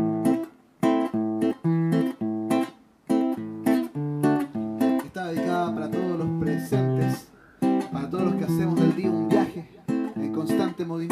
Está dedicada para todos los presentes, para todos los que hacemos del día un viaje en constante